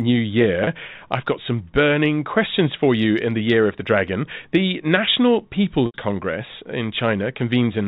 New Year. I've got some burning questions for you in the Year of the Dragon. The National People's Congress in China convenes in